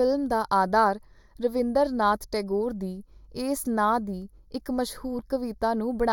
film ਦਾ ਆਧਾਰ Rabindranath Tagore ਦੀ ਏਸ ਨਾਂ ਦੀ ਇਕ ਮਸ਼ਹੂਰ ਕਵਿਤਾ ਨੂੰ